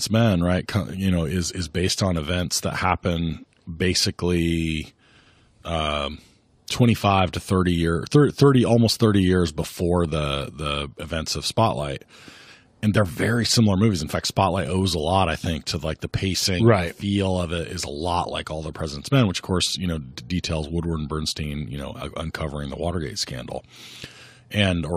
Men, right? You know, is is based on events that happen basically. Um, 25 to 30 year 30, almost 30 years before the the events of spotlight and they're very similar movies in fact spotlight owes a lot i think to like the pacing right the feel of it is a lot like all the president's men which of course you know details woodward and bernstein you know uncovering the watergate scandal and or,